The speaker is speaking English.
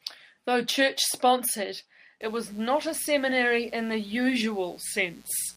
Though church-sponsored, it was not a seminary in the usual sense.